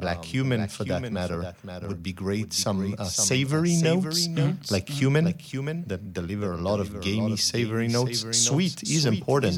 um, a black cumin for that matter, would be great. Some uh, savory notes, mm-hmm. like cumin, that deliver a lot of gamey, savory notes. Sweet is